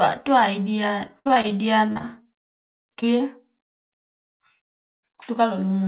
tuwa- tuwaidia- tuwaidiala tuye tukalol limintu